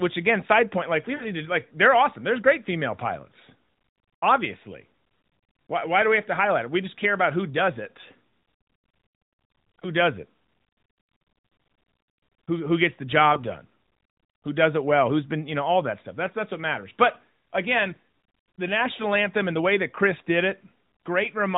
which again side point like we need to like they're awesome. There's great female pilots. Obviously. Why why do we have to highlight it? We just care about who does it. Who does it? Who who gets the job done? Who does it well? Who's been, you know, all that stuff. That's that's what matters. But again, the national anthem and the way that Chris did it, great